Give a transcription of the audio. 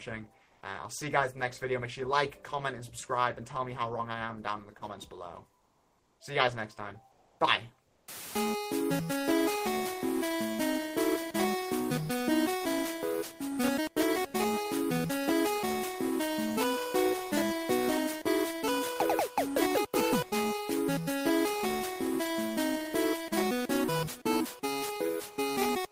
watching. Uh, I'll see you guys in the next video. Make sure you like, comment, and subscribe, and tell me how wrong I am down in the comments below. See you guys next time. Bye.